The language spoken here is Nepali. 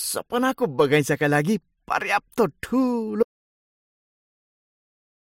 सपनाको बगैँचाका लागि पर्याप्त ठुलो